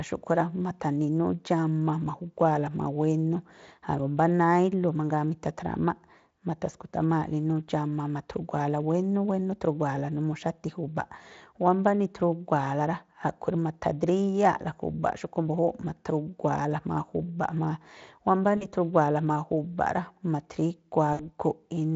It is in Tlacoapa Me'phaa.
xuꞌkhui̱ rá, ma̱tha̱ni̱ inúú ndxáma ma̱ju̱guáa̱la jma̱a wénú, o̱ mbá nái̱lu̱ mangaa mi̱tha̱thrámáꞌ, ma̱tha̱sngutámáa̱ꞌla inúú ndxáma ma̱thrugua̱a̱la wénú wénú i̱thrugua̱a̱la numuu xáti ju̱ba̱ꞌ. Wámbá nithrugua̱a̱la rá, a̱ꞌkhui̱ rí ma̱tha̱dríyáa̱ꞌla ju̱ba̱ꞌ xúꞌkhui̱ mbu̱júúꞌ, ma̱thrugua̱a̱ jma̱a ju̱ba̱ꞌ jma̱a, wámbá nithrugua̱a̱la jma̱a ju̱ba̱ꞌ rá, ma̱thrígu aguꞌ